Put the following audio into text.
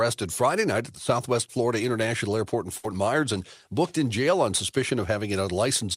arrested Friday night at the Southwest Florida International Airport in Fort Myers and booked in jail on suspicion of having an unlicensed